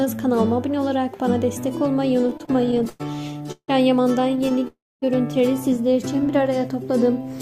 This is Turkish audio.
kanalıma abone olarak bana destek olmayı unutmayın. Can Yaman'dan yeni görüntüleri sizler için bir araya topladım.